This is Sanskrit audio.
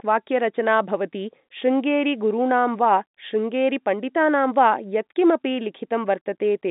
वाक्यरचना भवति शृङ्गेरिगुरूणां वा शृङ्गेरीपण्डितानां वा यत्किमपि लिखितं वर्तते